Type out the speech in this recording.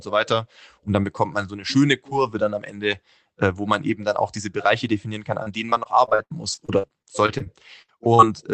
so weiter. Und dann bekommt man so eine schöne Kurve dann am Ende, äh, wo man eben dann auch diese Bereiche definieren kann, an denen man noch arbeiten muss oder sollte. Und